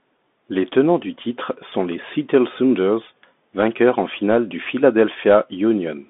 Les tenants du titre sont les Seattle Sounders, vainqueur en finale du Philadelphia Union.